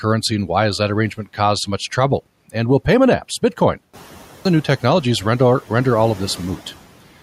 currency, and why has that arrangement caused so much trouble? And will payment apps, Bitcoin, other new technologies render, render all of this moot?